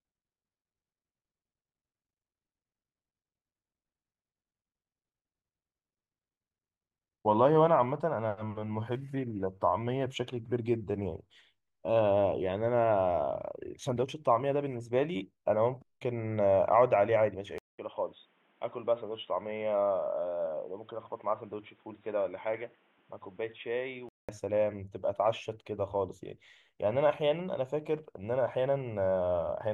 والله وأنا عامة أنا من محبي الطعمية بشكل كبير جدا يعني آه يعني انا سندوتش الطعميه ده بالنسبه لي انا ممكن آه، اقعد عليه عادي مفيش اي مشكله خالص اكل بقى سندوتش طعميه آه ممكن اخبط معاه سندوتش فول كده ولا حاجه مع كوبايه شاي ويا سلام تبقى اتعشت كده خالص يعني يعني انا احيانا انا فاكر ان انا احيانا آه، احيانا